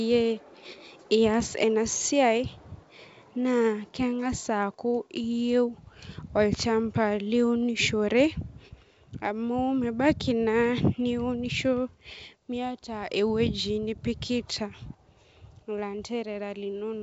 pias enasiai na kengasa aaku iyeu olchamba liunishore amu mebaki na niunisho miata ewueji nipikita landerea linonok